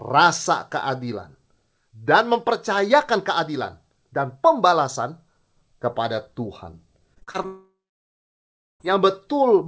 rasa keadilan dan mempercayakan keadilan dan pembalasan kepada Tuhan. Karena yang betul-betul